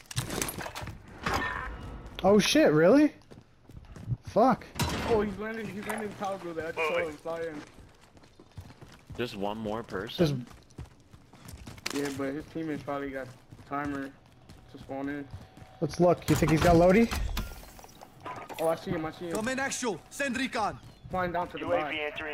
oh shit, really? Fuck. Oh, he's landing, he's landing tower, brother. I just saw him Just one more person? Yeah, but his teammates probably got timer to spawn in. Let's look. You think he's got Lodi? Oh, I see him, I see him. Come in actual. Send recon. Flying down to the UAV entering